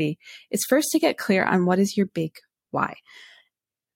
is first to get clear on what is your big why.